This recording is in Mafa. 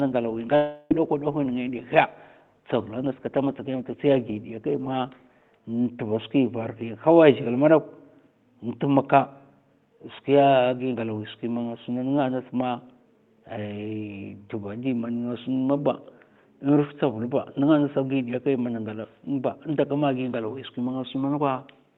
ngalawi, ngalawi a ndèhwa nènga ndèhu tsaval ngati sa kat man ta tsiya a gi diyakai ma tva skwi varhi n hawa zhègil madauk ntmaka, skwiya gi ngalawi man nga sun manok nènga ngas ma ai tva ndi man nga sun maba in ruf tsavl ba nènga ngasa gi diyakai mana ngalaw ndaka ma gi ngalawi skwi man nga sun manakwa,